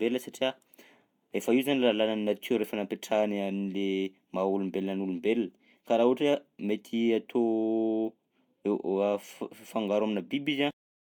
satria efa io zany ny lalànan'ny natiora efa napetrahany an'le maha-olombelona ny olombelona ka raha ohatra hoe mety atao e- ho af- fangaro aminà biby izy a